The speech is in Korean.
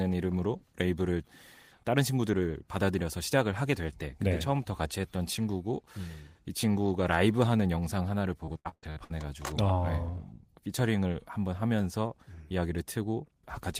이름으로 레이블을 다른 친구들을 받아들여서 시작을 하게 될때 네. 처음부터 같이 했던 친구고 음. 이 친구가 라이브 하는 영상 하나를 보고 딱 제가 반해가지고 아. 네. 피처링을 한번 하면서 음. 이야기를 트고 아, 같이